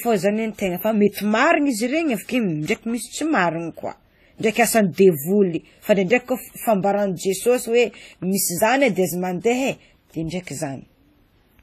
fogna antegna fa mety marigny izy regny avakeo ndraiky misy tsy mariny koa ndraiky asan'ny devoly, fa ndraindraiky koa fambaran'i Jesosy hoe misy zany e de aza mande e ndraiky zany.